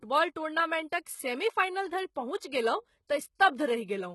Football टूर्नामेन्टक semi final धरि पहुँचि गेलहुँ तँ स्तब्ध रहि गेलहुँ।